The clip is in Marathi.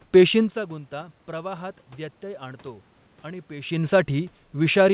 पेशींचा गुंता प्रवाहात व्यत्यय आणतो आणि पेशींसाठी विषारी